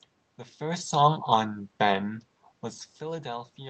The first song on "Ben" was "Philadelphia